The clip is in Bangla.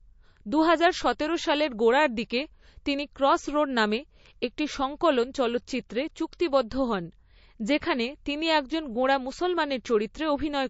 দুহাজার সতেরো সালের গোড়ার দিকে, তিনি ক্রসরোড নামে একটি সংকলন চলচ্চিত্রতে চুক্তিবদ্ধ হন, যেখানে তিনি একজন গোঁড়া মুসলমানের চরিত্রে অভিনয়